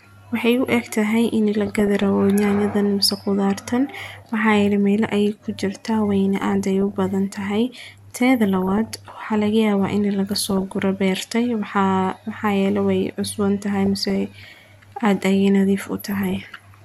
Waxay u eg tahay in la gada rawooyinayaan nimmasa khudaartan. Waxaa yidhi meelo ay ku jirta wayni aad ay u badan tahay, teeda la waad waxa laga yaabaa inay lagasoo gurbeertay. Waxaa waxaa yalaway usboon tahay misso ay aad ay nadiif u tahay.